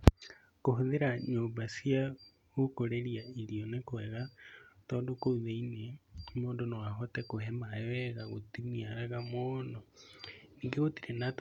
kũhũthĩra nyũmba cia gũkũrĩria irio nĩkũega tondũ kũu thĩiniĩ, mũndũ no ahote kũhe maĩ wega, gũtiniaraga mũno. Nyingĩ gũtirĩ na